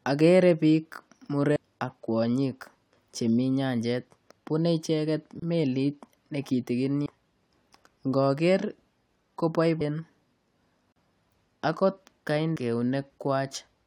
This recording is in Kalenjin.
Akere biik, muren ak kwonyik chemi nyanjet, bunei icheket melit ne kitikinyet, ngoker koboiboen agot kainde keunekwach